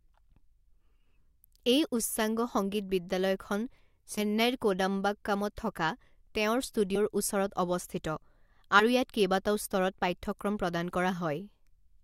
এই উচ্চাংগ সংগীত বিদ্যালয়খন চেন্নাইৰ কোডাম্বাক্কামত থকা তেওঁৰ ষ্টুডিঅ'ৰ ওচৰত অৱস্থিত আৰু ইয়াত কেইবাটাও স্তৰত পাঠ্যক্ৰম প্ৰদান কৰা হয়।